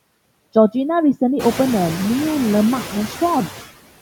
Georgina recently opened a new lemang restaurant